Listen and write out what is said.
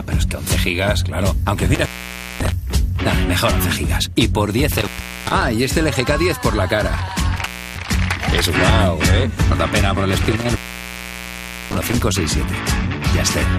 pero es que 11 gigas, claro. Aunque mira, Nah, mejor 11 gigas. Y por 10 Ah, y este LGK 10 por la cara. Es guau, ¿eh? No da pena por el 1567. Yastel.